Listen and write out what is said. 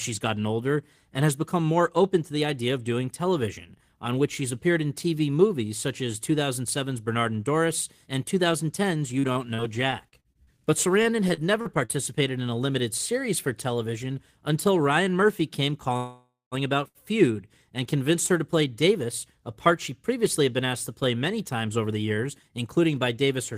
she's gotten older and has become more open to the idea of doing television, on which she's appeared in TV movies such as 2007's Bernard and Doris and 2010's You Don't Know Jack. But Sarandon had never participated in a limited series for television until Ryan Murphy came calling about Feud and convinced her to play Davis, a part she previously had been asked to play many times over the years, including by Davis